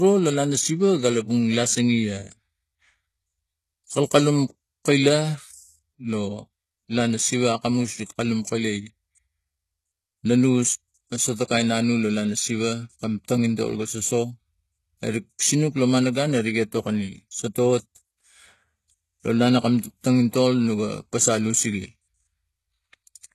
ro lo lana siva kalapang lasenge a kalkalum kaila lana siva akamus ri kalume kalai manus no so to kain ano lo alana siva kamtangintol ga soso erek sinuk lamana gun eri ga tok gari sotot lana kam tangintol no ga pasal osege